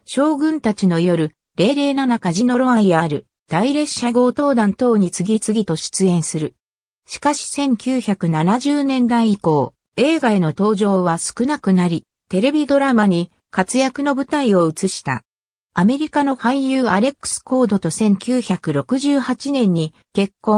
将軍たちの夜、007カジノロアイール、大列車強盗団等に次々と出演する。しかし1970年代以降、映画への登場は少なくなり、テレビドラマに活躍の舞台を移した。アメリカの俳優アレックス・コードと1968年に結婚、